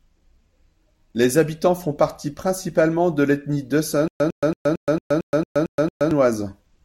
Les habitants font partie principalement de l'ethnie Dusun chinoise.